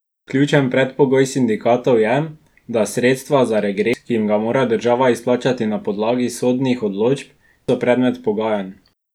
Ključen predpogoj sindikatov je, da sredstva za regres, ki jim ga mora država izplačati na podlagi sodnih odločb, niso predmet pogajanj.